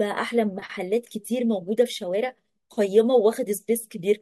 بقى احلى من محلات كتير موجوده في شوارع قيمه واخد سبيس كبير